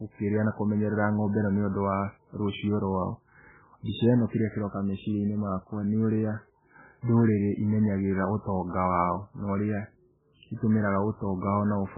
gũkĩrĩa na kũmenyerera ngombe ĩno nĩ ũndũ wa rũcio rwao. Mbica ĩno kĩrĩa kĩroka meceria-inĩ makwa nĩ ũrĩa, ndũrĩrĩ imenyagĩrĩra ũtonga wao, na ũrĩa ĩtũmagĩra ũtonga wao na ũrĩa itũmagĩra ũtonga wao na